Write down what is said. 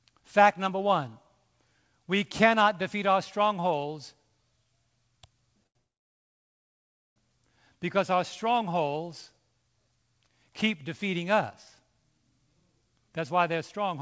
Fact number one we cannot defeat our strongholds because our strongholds keep defeating us. That's why they're strongholds.